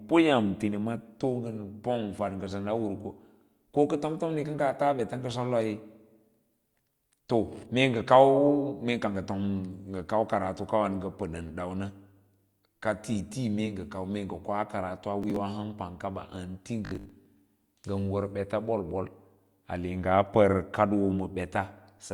puyam tirima too ngan fad nga s ana wuko ko ka tom tom ne ka nga taa bets nga soloi yo mee nga padon dau na ka tii mee nga kau nga koa kavatu a wiiyo kwargkawa baa nga ti mee nga kadoo ma bets